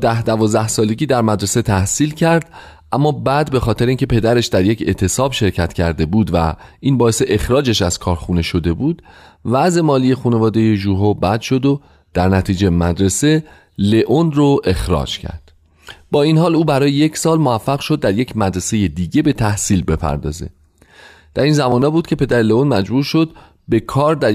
ده دوازده سالگی در مدرسه تحصیل کرد اما بعد به خاطر اینکه پدرش در یک اعتصاب شرکت کرده بود و این باعث اخراجش از کارخونه شده بود وضع مالی خانواده جوهو بد شد و در نتیجه مدرسه لئون رو اخراج کرد با این حال او برای یک سال موفق شد در یک مدرسه دیگه به تحصیل بپردازه در این زمانا بود که پدر لئون مجبور شد به کار در